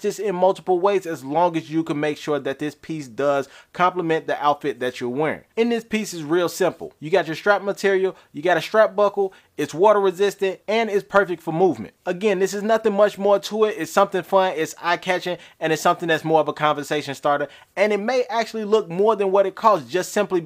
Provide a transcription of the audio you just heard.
this in multiple ways as long as you can make sure that this piece does complement the outfit that you're wearing. And this piece is real simple. You got your strap material, you got a strap buckle, it's water resistant and it's perfect for movement. Again, this is nothing much more to it. It's something fun, it's eye catching, and it's something that's more of a conversation starter. And it may actually look more than what it costs just simply